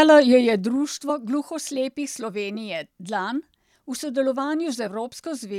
jo je Društvo gluhoslepih Slovenije Dlan v sodelovanju z Evropsko